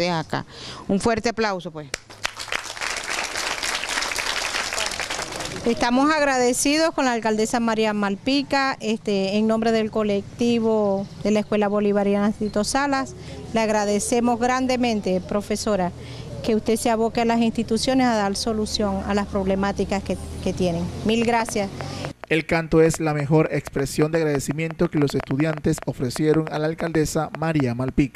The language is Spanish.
acá. Un fuerte aplauso, pues. Estamos agradecidos con la alcaldesa María Malpica, este, en nombre del colectivo de la Escuela Bolivariana Cito Salas, le agradecemos grandemente, profesora, que usted se aboque a las instituciones a dar solución a las problemáticas que, que tienen. Mil gracias. El canto es la mejor expresión de agradecimiento que los estudiantes ofrecieron a la alcaldesa María Malpica.